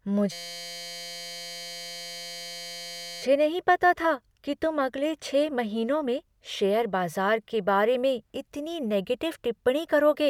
मुझे नहीं पता था कि तुम अगले छःमहीनों में शेयर बाज़ार के बारे में इतनी नेगेटिव टिप्पणी करोगे,